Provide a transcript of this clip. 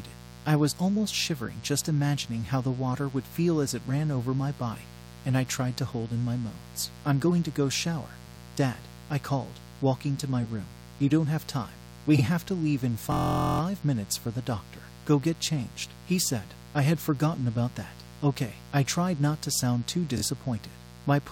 needed. I was almost shivering just imagining how the water would feel as it ran over my body, and I tried to hold in my moans. I'm going to go shower, Dad, I called, walking to my room. You don't have time. We have to leave in five minutes for the doctor. Go get changed, he said. I had forgotten about that. Okay. I tried not to sound too disappointed. My